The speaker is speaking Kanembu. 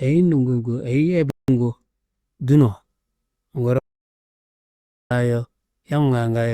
nungungu, ayi ebungu? Duno nguro ngaayo, yamnga ngaayo